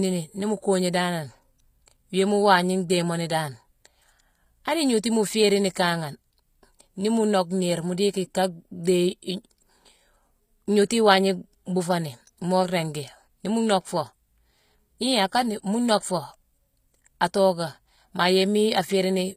nini. Nii mu koogno danane, wiima waagna ndhéé mo ni dan, ani ignootu mu féérini kaaghane, nii mu nock niir mu dii yicki ka dhéye-ign-gnootu waagna mbhuufoo ni, moo ringi. Nii mu nock foo, hii akane mu nock fo, a tooka, maa yééma aféérine ni